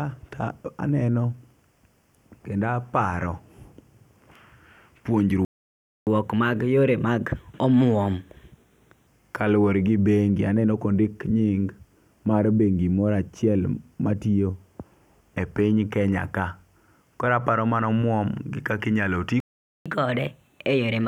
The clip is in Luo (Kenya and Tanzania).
taneno kenda paro puonjruok mag yore mag omwom . Kaluwore gi bengi aneno kondik nying mar bengi mora chiel matiyo e piny kenya ka. Koraparo mano omwom gi kaki nyalo tii kode e yore